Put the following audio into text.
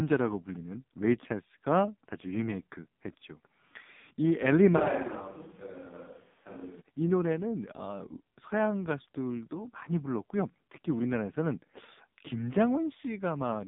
천재라고 불리는 레이 찰스가 다시 리메이크 했죠. 이 엘리 마이 러브 어, 라는 노래인데 이 노래는 어, 서양 가수들도 많이 불렀고요. 특히 우리나라에서는 김장훈 씨가 아마